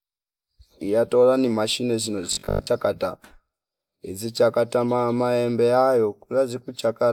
yatola ni mashine zino zikachakata zichakata ma- maembe hayo kula zikuchakata